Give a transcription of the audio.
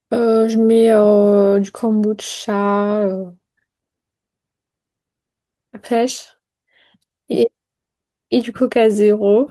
Euh, je mets euh, du kombucha euh, fraîche et, et du coca zéro